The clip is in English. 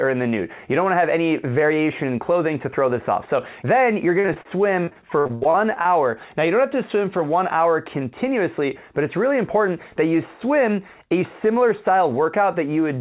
or in the nude. You don't wanna have any variation in clothing to throw this off. So then you're gonna swim for one hour. Now you don't have to swim for one hour continuously, but it's really important that you swim a similar style workout that you would